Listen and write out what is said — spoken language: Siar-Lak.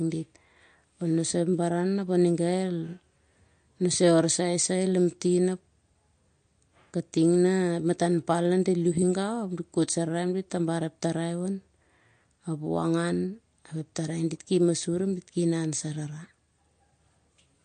dit. Nosoi ep baran ap ol nosoi orsai aningau el lamtin. Kating na ep matan dal di iauh i gau ap di kot sarara ap di tabar ep tarai. Ap uh angan ap kai tarai dit ki masur ap dit ki inan sarara.